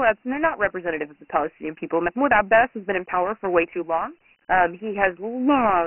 sellouts and they're not representative of the Palestinian people. Mahmoud Abbas has been in power for way too long. Um, he has long,